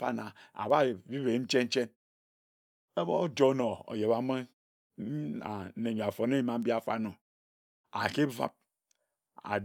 mfana ababiyin nche nche ebor jorno ojebambinghe mma nneyor afone mambi afarnor akifab